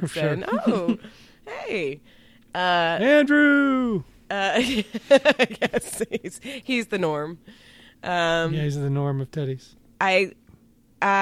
sure. in. Oh, hey, uh, Andrew. Uh, yes, he's he's the norm. Um, yeah, he's the norm of Teddy's. I,